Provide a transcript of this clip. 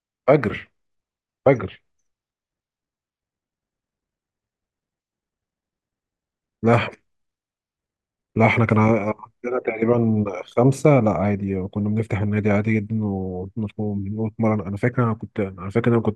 فجر فجر لا لا احنا كان ع- عندنا تقريبا خمسة لا عادي كنا بنفتح النادي عادي جدا ونطلع- ونتمرن انا فاكر انا كنت انا فاكر انا كنت